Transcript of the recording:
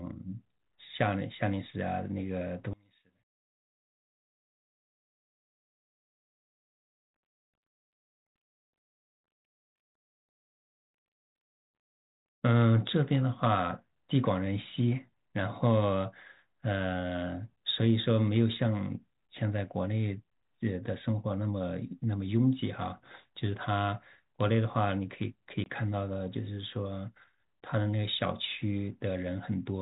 夏令夏令时啊，那个冬令时的。嗯，这边的话，地广人稀，然后，呃，所以说没有像像在国内呃的生活那么那么拥挤哈。就是它国内的话，你可以可以看到的，就是说它的那个小区的人很多，